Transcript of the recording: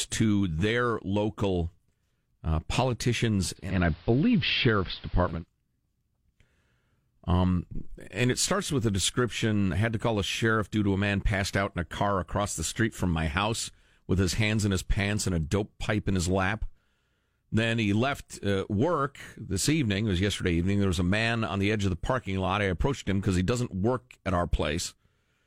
to their local uh, politicians and I believe sheriff's department. Um, and it starts with a description. I had to call a sheriff due to a man passed out in a car across the street from my house with his hands in his pants and a dope pipe in his lap. Then he left uh, work this evening. It was yesterday evening. There was a man on the edge of the parking lot. I approached him because he doesn't work at our place.